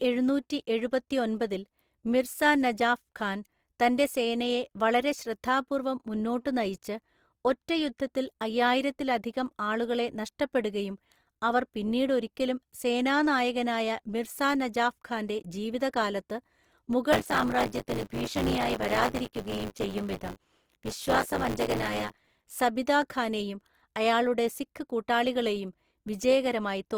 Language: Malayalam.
ആയിരത്തിഎഴുന്നൂറ്റിഎഴുപത്തിഒൻപതിൽ മിർസ നജാഫ് ഖാൻ തൻ്റെ സേനയെ വളരെ ശ്രദ്ധാപൂർവ്വം മുന്നോട്ടു നയിച്ച്, ഒറ്റ യുദ്ധത്തിൽ അയ്യായിരത്തിലധികം ആളുകളെ നഷ്ടപ്പെടുകയും അവർ പിന്നീടൊരിക്കലും സേനാനായകനായ മിർസാ നജാഫ് ഖാൻ്റെ ജീവിതകാലത്ത് മുഗൾ സാമ്രാജ്യത്തിന് ഭീഷണിയായി വരാതിരിക്കുകയും ചെയ്യുംവിധം വിശ്വാസവഞ്ചകനായ സബിതാഖാനെയും അയാളുടെ സിഖ് കൂട്ടാളികളെയും വിജയകരമായി